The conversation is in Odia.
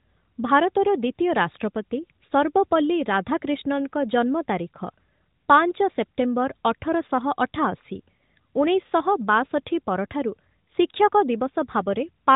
ଭାରତର ଦ୍ୱିତୀୟ ରାଷ୍ଟ୍ରପତି ସର୍ବପଲ୍ଲୀ ରାଧାକ୍ରିଷ୍ଣନଙ୍କ ଜନ୍ମ ତାରିଖ, ପାଞ୍ଚ ସେପ୍ଟେମ୍ବର ଅଠରଶହ ଅଠାଅଶୀ, ଉଣେଇଶଶହ ବାଷଠି ପରଠାରୁ ଶିକ୍ଷକ ଦିବସ ଭାବରେ